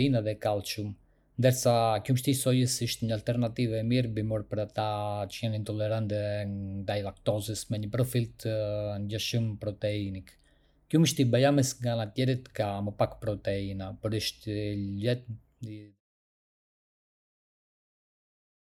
ato fillojnë të prishen dhe mund të zhvillojnë myk ose baktere që i bëjnë të rrezikshme